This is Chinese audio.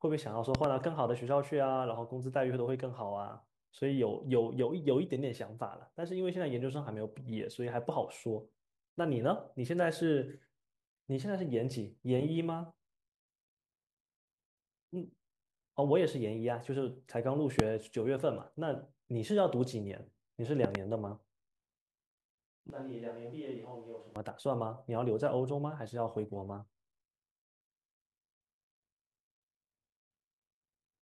会不会想要说换到更好的学校去啊，然后工资待遇都会更好啊，所以有有有有一点点想法了，但是因为现在研究生还没有毕业，所以还不好说。那你呢？你现在是，你现在是研几？研一吗？嗯，哦，我也是研一啊，就是才刚入学九月份嘛。那你是要读几年？你是两年的吗？那你两年毕业以后，你有什么打算吗？你要留在欧洲吗？还是要回国吗？